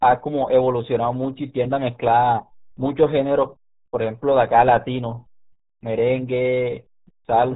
ha como evolucionado mucho y tiende a mezclar muchos géneros, por ejemplo, de acá latino, merengue, salsa